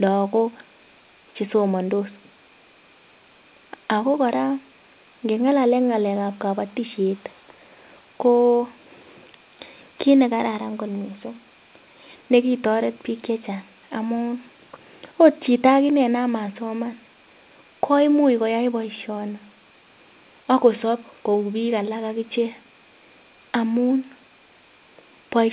lagok che somandos, ako kora ngengalale ngalekab kkabatisiet ii, ko kiit ne kararan kot mising ne kitoret piik che chang amun, ot chito akine no masoman koimuch koyai boisioni ak kosop kou piik alak ak ichek, amun